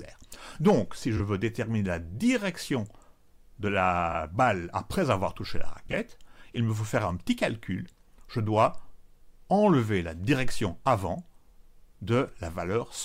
clair. Donc, si je veux déterminer la direction de la balle après avoir touché la raquette, il me faut faire un petit calcul. Je dois enlever la direction avant de la valeur